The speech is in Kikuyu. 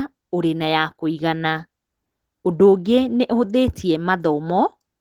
ũrĩ na ya kũigana. Ũndũ ũngĩ nĩ ĩhũthĩtie mathomo,